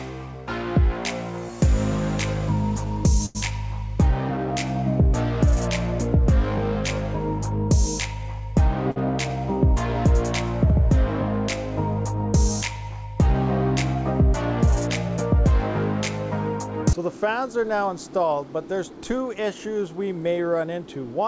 So the fans are now installed, but there's two issues we may run into. One